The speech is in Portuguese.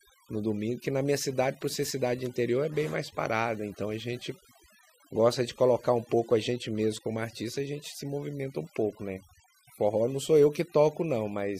no domingo, que na minha cidade, por ser cidade interior, é bem mais parada, então a gente gosta de colocar um pouco a gente mesmo como artista, a gente se movimenta um pouco, né? Forró não sou eu que toco, não, mas